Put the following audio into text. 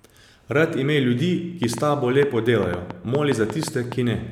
Rad imej ljudi, ki s tabo lepo delajo, moli za tiste, ki ne.